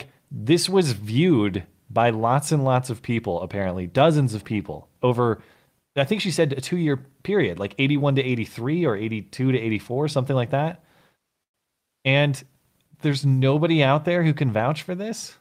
this was viewed by lots and lots of people, apparently, dozens of people over, I think she said a two year period, like 81 to 83 or 82 to 84, something like that. And there's nobody out there who can vouch for this.